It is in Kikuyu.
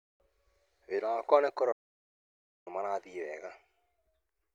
Wĩra wakwa nĩ kurora marathi wega